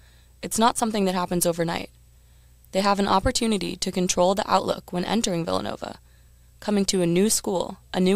It's not something that happens overnight. They have an opportunity to control the outlook when entering Villanova, coming to a new school, a new